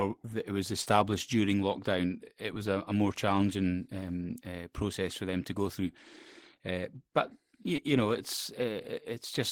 or it was established during lockdown, it was a, a more challenging um, uh, process for them to go through. Uh, but you, you know, it's uh, it's just